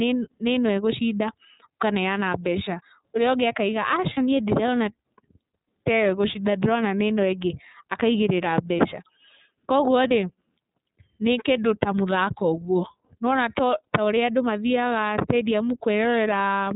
nĩ ĩno ĩgũcinda ũkaneyana mbeca, ũrĩa ũngĩ akaauga aca ndirona ta arĩ ĩyo ĩgũcinda ndĩrona ta arĩ ĩno ĩngĩ akaigĩrĩra mbeca. Koguo rĩ nĩ kĩndũ ta mũthako ũguo, nĩ wona ta ũrĩa andũ mathiyaga stadium kwĩrorera